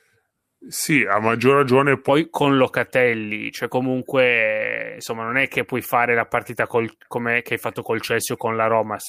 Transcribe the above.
Sì, a maggior ragione poi con Locatelli, cioè comunque insomma non è che puoi fare la partita col, come hai fatto col Celsio con la Roma se